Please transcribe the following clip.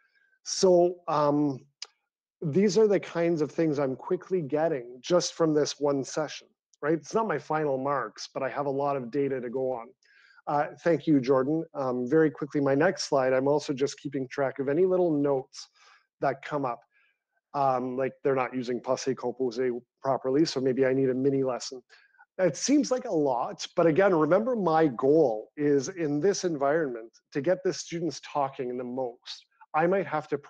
So um, these are the kinds of things I'm quickly getting just from this one session, right? It's not my final marks, but I have a lot of data to go on. Uh, thank you, Jordan. Um, very quickly, my next slide, I'm also just keeping track of any little notes that come up. Um, like they're not using passé composé properly, so maybe I need a mini lesson. It seems like a lot, but again, remember my goal is in this environment to get the students talking the most. I might have to